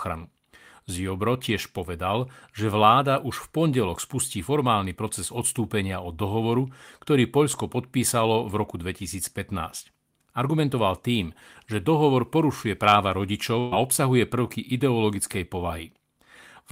ochranu. Ziobro tiež povedal, že vláda už v pondelok spustí formálny proces odstúpenia od dohovoru, ktorý Poľsko podpísalo v roku 2015. Argumentoval tým, že dohovor porušuje práva rodičov a obsahuje prvky ideologickej povahy.